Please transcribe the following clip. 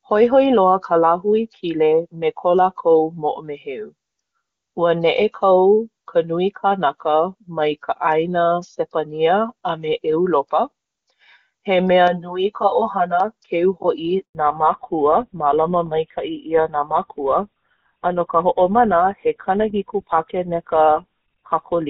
Hoihoi ka lāhui Kile a me ko lākou moʻomeheu. Ua neʻekau ka nui kānaka mai ka ʻāina Sepania a me ʻEulopa. He mea nui ka ʻohana, keu hoʻi nā mākua, mālama maikaʻi ʻia nā mākua. A no ka hoʻomana, he kanahiku pākēneka Kakolika